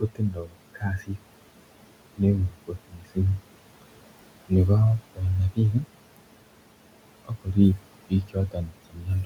kotindo kasit neo kot missing nebo Konya bik kii ak korib bik choton chemii